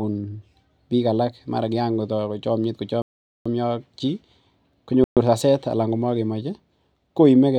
kobun bik alak anan komakemoche anan kanyor saset